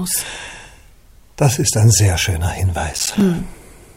muss. Das ist ein sehr schöner Hinweis. Hm.